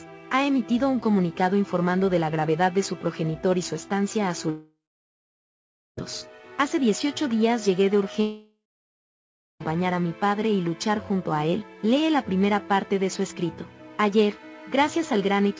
ha emitido un comunicado informando de la gravedad de su progenitor y su estancia a su momentos. Hace 18 días llegué de urgencias acompañar a mi padre y luchar junto a él, lee la primera parte de su escrito. Ayer, Gracias al gran